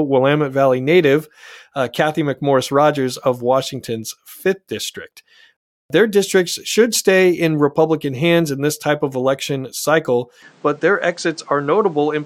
Willamette Valley native uh, Cathy McMorris Rodgers of Washington's 5th District. Their districts should stay in Republican hands in this type of election cycle, but their exits are notable in